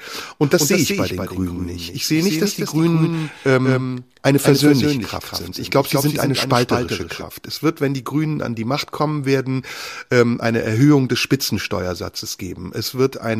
Und das sehe ich bei den Grünen nicht. Ich sehe nicht, dass die Grünen ähm, eine versöhnliche Kraft sind. Ich glaube, sie sind eine spalterische Kraft. Es wird, wenn die Grünen an die Macht kommen werden, ähm, eine Erhöhung des Spitzensteuersatzes geben. Es wird eine,